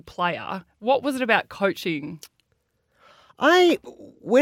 player, what was it about coaching? I, when